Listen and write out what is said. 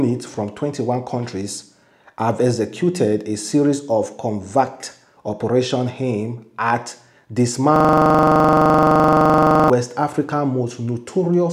units from 21 countries have executed a series of convict operations aimed at dismantling West Africa's most notorious